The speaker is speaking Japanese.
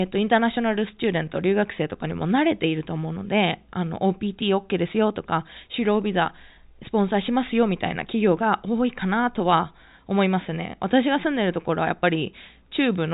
ーと、とインターナショナルスチューデント留学生とかにも慣れていると思うのであの OPTOK ですよとか就労ビザスポンサーしますよみたいな企業が多いかなとは思いますね私が住んでるところはやっぱり中部